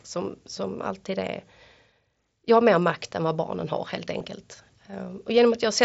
som, som alltid är. Jag har mer makt än vad barnen har helt enkelt. Eh, och genom att jag